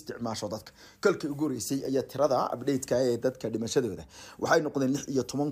isticmaasho dadka kolkii ugu horeysay ayaa tirada abdhateka ee dadka dhimashadooda waxay noqdeen lix iyo toban